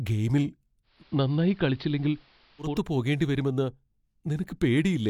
ഗെയിമിൽ നന്നായി കളിച്ചില്ലങ്കിൽ പുറത്ത് പോകേണ്ടി വരുമെന്ന് നിനക്ക് പേടിയില്ലേ?